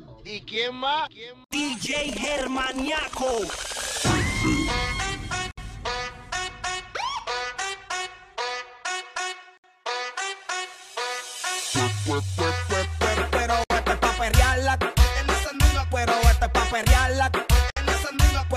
¿Y quién más? DJ Germaniaco. Pero este es pa' perrearla. Pero este es pa' perrearla.